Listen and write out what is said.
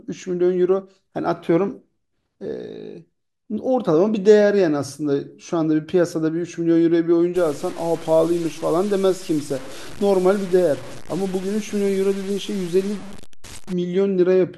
3 milyon euro hani atıyorum eee, ortalama bir değer yani aslında. Şu anda bir piyasada bir 3 milyon euroya bir oyuncu alsan aa pahalıymış falan demez kimse. Normal bir değer. Ama bugün 3 milyon euro dediğin şey 150 milyon lira yapıyor